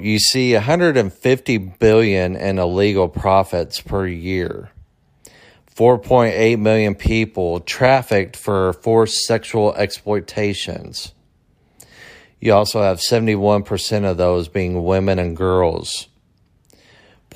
you see 150 billion in illegal profits per year. 4.8 million people trafficked for forced sexual exploitations. You also have 71% of those being women and girls.